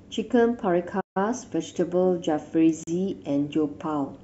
Chicken Paprikas Vegetable Jalfrezi and Jokbal